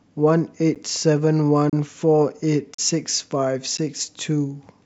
one eight seven one four eight six five six two